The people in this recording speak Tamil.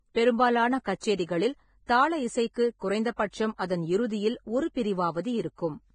பெரும்பாலான கச்சேரிகளில், தாள இசைக்கு குறைந்தபட்சம் அதன் இறுதியில் ஒரு பிரிவாவது இருக்கும்.